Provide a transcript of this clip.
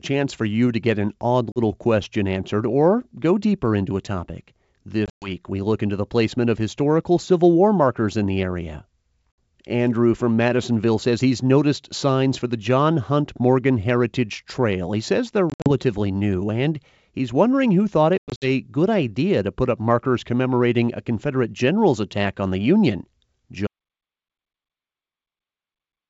chance for you to get an odd little question answered or go deeper into a topic. This week, we look into the placement of historical Civil War markers in the area. Andrew from Madisonville says he's noticed signs for the John Hunt Morgan Heritage Trail. He says they're relatively new, and he's wondering who thought it was a good idea to put up markers commemorating a Confederate general's attack on the Union. John